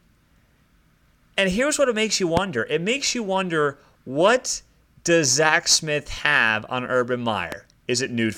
And here's what it makes you wonder it makes you wonder what does Zach Smith have on Urban Meyer? Is it nude